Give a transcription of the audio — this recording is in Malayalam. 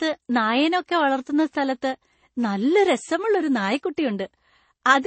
നായേനെ ഒക്കെ വളർത്തുന്ന സ്ഥലത്ത് നല്ല രസമുള്ള ഒരു നായക്കുട്ടി ഉണ്ട്.